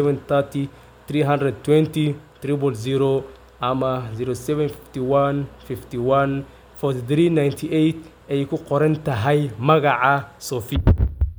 labixiye ey kuqorontahay magaca sofii.